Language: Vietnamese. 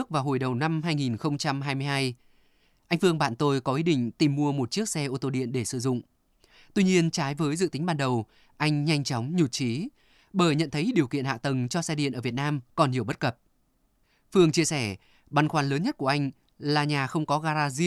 vào hồi đầu năm 2022, anh Phương bạn tôi có ý định tìm mua một chiếc xe ô tô điện để sử dụng. Tuy nhiên trái với dự tính ban đầu, anh nhanh chóng nhụt chí bởi nhận thấy điều kiện hạ tầng cho xe điện ở Việt Nam còn nhiều bất cập. Phương chia sẻ, băn khoăn lớn nhất của anh là nhà không có gara riêng